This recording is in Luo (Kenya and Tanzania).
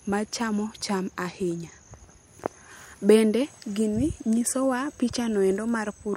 machamo cham ahinya. Bende gini nyisowa picha noendo mar pur